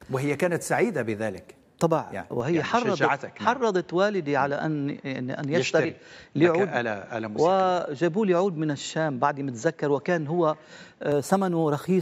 وهي كانت سعيده بذلك طبعا يعني وهي يعني حرضت نعم. حرضت والدي على ان يعني ان يشتري, يشتري لعود وجابوا لي عود من الشام بعدي متذكر وكان هو ثمنه رخيص